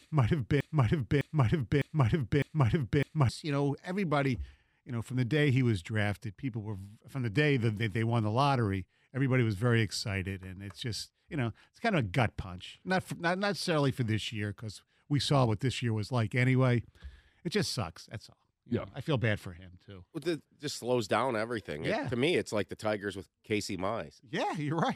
just you know everybody, you know, from the day he was drafted, people were from the day that they, they won the lottery, everybody was very excited, and it's just you know it's kind of a gut punch. Not for, not necessarily for this year because we saw what this year was like anyway. It just sucks. That's all. You yeah, know, I feel bad for him too. It just slows down everything. Yeah, it, to me, it's like the Tigers with Casey Mize. Yeah, you're right.